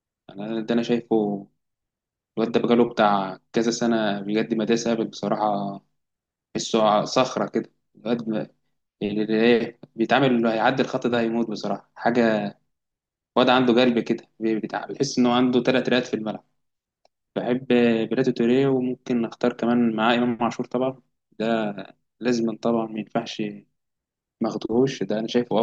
يعني انا ده انا شايفه الواد ده بقاله بتاع كذا سنه بجد ما ده سابق بصراحه تحسه صخره كده الواد ما- اللي ايه بيتعامل اللي هيعدي الخط ده هيموت بصراحه حاجه واد عنده قلب كده بي- بتاع بتحس انه عنده ثلاث رئات في الملعب بحب بيراتو توريه وممكن نختار كمان معاه امام عاشور طبعا ده لازم طبعا ما ينفعش ما اخدهوش ده انا شايفه